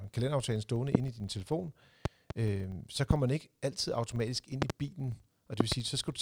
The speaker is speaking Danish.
kalenderaftalen stående inde i din telefon, øh, så kommer den ikke altid automatisk ind i bilen. Og det vil sige, så skal du